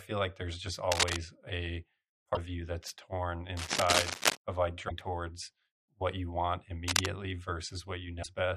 feel like there's just always a of you that's torn inside of like towards what you want immediately versus what you know